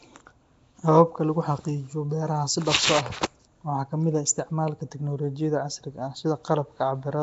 Hababka lagu xaqiijiyo beeraha si dhaqso ah waxa ka mid ah isticmaalka tignoolajiyada casriga ah sida qalabka cabbiraada